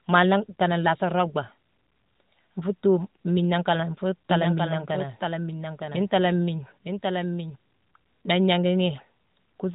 nangh kanane nlaasa roobba. Nfu thuu mmiigne nangh kaanane nfu taalé mmiigne kanane. Ni ntaalé mmiigne, nlaa gnangi ghi, kuusu